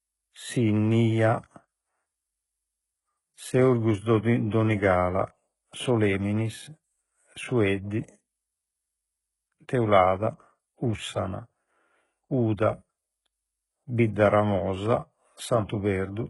Sinnia Seurgus Donigala Soleminis Sueddi Teulada Ùssana Uda Biddaramosa Santu Perdu